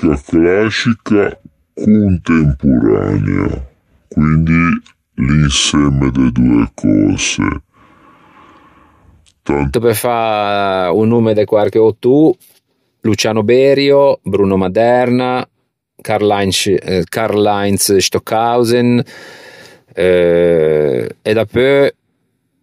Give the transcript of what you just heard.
clascica contemporanea quindi l'insemme de doe cöse. Tanto pe fâ o nomme de quarche autô: Luciano Berio, Bruno Maderna, Karlheinz Stockhausen, eh e dapeu